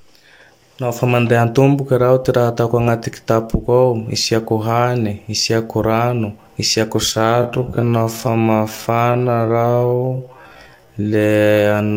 Nao fa mandeha tomboky raho. Ty raha agnaty kitapoko ao: isiako hane, isiako rano, isiako satroky nao fa mafana raho; le